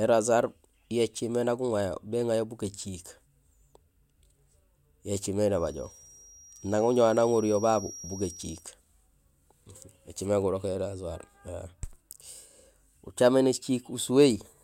rasoir yo écimé na guŋayo béŋayo bu gaciik; yo écimé nébajo. Nang uñoow aan aŋoruyo babu bu gaciik écimé gurok yo é rasoir éém. Ucaméén éciik usuwéhi